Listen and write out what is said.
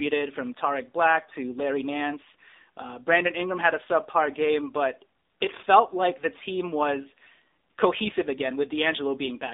from Tarik Black to Larry Nance. Uh, Brandon Ingram had a subpar game, but it felt like the team was cohesive again with D'Angelo being back.